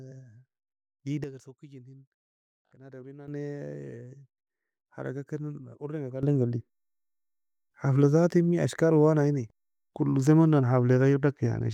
diegda kir sokeje elin ken ademri nan nae حركة ken orenga kalenga eli. حافلة ذات اشكال كل زمن gair dak